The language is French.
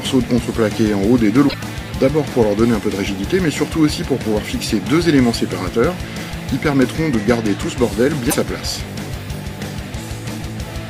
morceau de contreplaqué en haut des deux d'abord pour leur donner un peu de rigidité, mais surtout aussi pour pouvoir fixer deux éléments séparateurs qui permettront de garder tout ce bordel bien sa place.